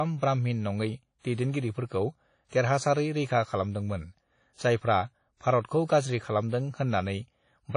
ब्राह्मिन नंङै दैदेनगिरिफोरखौ देरहासारै रैखा खालामदोंमोन जायफ्रा भारतखौ गाज्रि खालामदों होननानै